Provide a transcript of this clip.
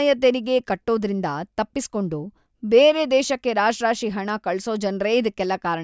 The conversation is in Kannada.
ತೆರಿಗೆ ಕಟ್ಟೋದ್ರಿಂದ ತಪ್ಪಿಸ್ಕೊಂಡು ಬೇರೆ ದೇಶಕ್ಕೆ ರಾಶ್ರಾಶಿ ಹಣ ಕಳ್ಸೋ ಜನ್ರೇ ಇದಕ್ಕೆಲ್ಲ ಕಾರಣ.